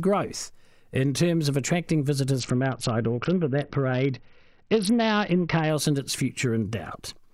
growth in terms of attracting visitors from outside Auckland, but that parade is now in chaos and its future in doubt.